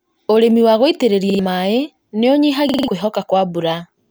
ũrĩmi wa gũitĩrĩria maĩ nĩkũnyihagia kwĩhoka kwa mbura